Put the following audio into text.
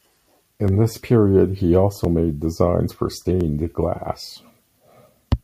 In this period he also made designs for stained glass.